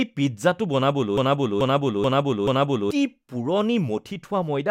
পিজ্জাটো বনাবলৈ অতি পুৰণি মথি থোৱা ময়দা